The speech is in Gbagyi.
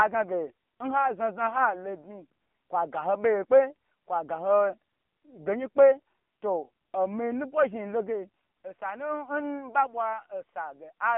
ah gna ge nha zna zna ha yo bmi kwa ga ho boye kpe, kwa ga ho go yin kpe to omi nubwo zhi lo ge osanu n ba bwa sa ge